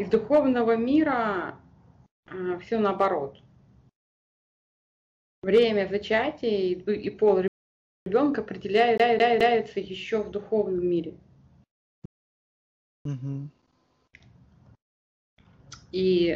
Из духовного мира а, все наоборот. Время зачатия и пол ребенка определяется еще в духовном мире. Угу. И